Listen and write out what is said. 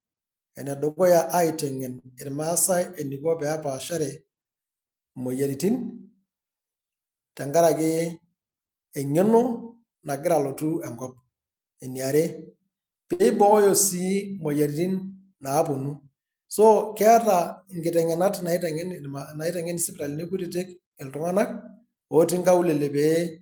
ene dukuya aiteng'en itmaasae eneiko tenepaashare imoyiaritin. Tenkaraki eng'eno nagira alotu enkop. eniare, pee eibooyo sii imoyiaritin naapuonu. keeta inkitengenat naiteng'en isipitalini kutitik iltunganak otii inkaulele pee